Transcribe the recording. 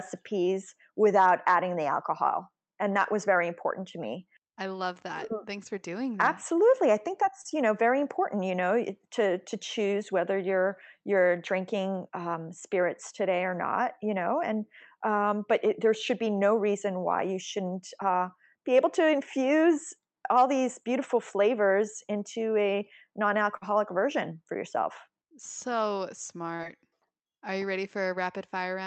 recipes without adding the alcohol. And that was very important to me. I love that. Thanks for doing that. Absolutely. I think that's, you know, very important, you know, to to choose whether you're you're drinking um, spirits today or not, you know, and um, but it, there should be no reason why you shouldn't uh, be able to infuse all these beautiful flavors into a non-alcoholic version for yourself. So smart. Are you ready for a rapid fire